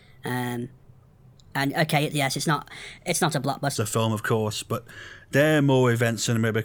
Um, and okay, yes, it's not it's not a blockbuster film, of course, but they're more event cinema